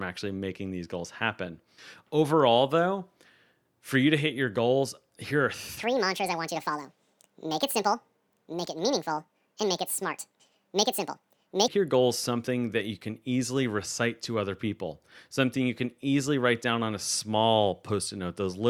actually making these goals happen. Overall, though, for you to hit your goals, here are three mantras I want you to follow make it simple, make it meaningful, and make it smart. Make it simple Make your goals something that you can easily recite to other people, something you can easily write down on a small post it note, those